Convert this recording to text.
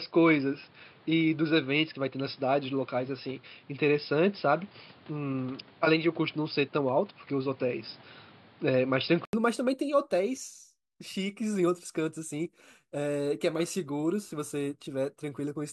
coisas e dos eventos que vai ter na cidade, de locais, assim, interessantes, sabe? Hum, além de o custo não ser tão alto, porque os hotéis é, mais tranquilo, mas também tem hotéis chiques em outros cantos, assim, é, que é mais seguro, se você tiver tranquilo com isso